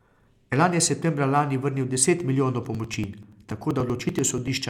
Elan je septembra lani vrnil deset milijonov pomoči, tako da odločitev sodišča